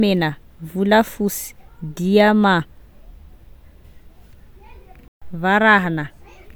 volafosy, diamand varahana